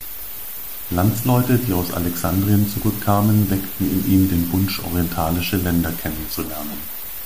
Landsleute, die aus Alexandrien zurückkamen, weckten in ihm den Wunsch, orientalische Länder kennenzulernen.